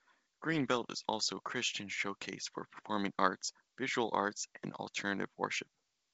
Greenbelt is also a Christian showcase for performing arts, visual arts and alternative worship.